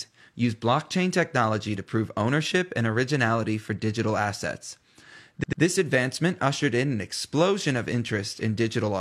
use blockchain technology to prove ownership and originality for digital assets. This advancement ushered in an explosion of interest in digital